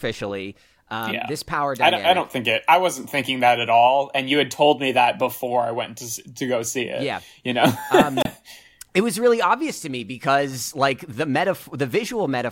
superficially um, yeah. this power dynamic. I don't, I don't, think it. I wasn't thinking that at all, and you had told me that before I went to to go see it. Yeah, you know. um, it was really obvious to me because, like, the metaphor, the visual metaphor